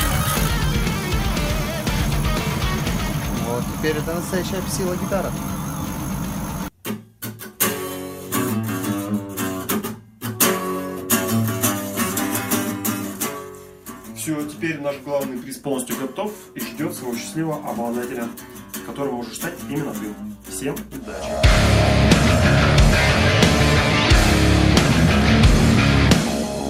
Теперь это настоящая сила гитары. Все, теперь наш главный приз полностью готов и ждет своего счастливого обладателя, которого уже ждать именно ты. Всем удачи!